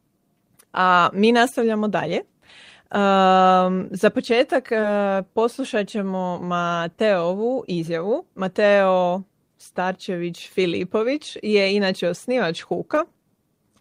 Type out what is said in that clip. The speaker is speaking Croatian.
A mi nastavljamo dalje. za početak e, poslušat ćemo Mateovu izjavu. Mateo Starčević Filipović je inače osnivač Huka